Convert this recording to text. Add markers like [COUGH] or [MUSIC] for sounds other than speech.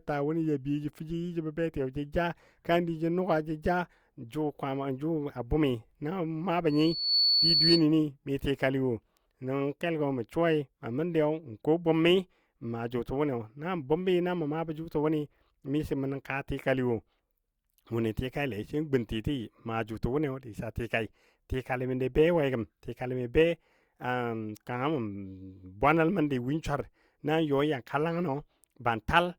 ta wʊnɨ ja fə jə yɨ jəbɔ betiyo jə ja kandi jə nʊga jə ja, jʊ Kwaama jʊ a bʊmi na maabɔ nyo di dweyeni mi tikali wo nəngɔ kelgɔ mə suwa a məndiyo n ko a bʊmi maa jutəbniyo na mə maabɔ jʊtəbni mi tikali wʊnɨ tikaile sai gun tɨtɨɨ maa jʊtə wʊnɨ disa tikai, tikali mi be we gəm, tikali mi be [HESITATION] kanga mə bwa nəl mənd win swar nan yɔi yan ka langəng ban tal.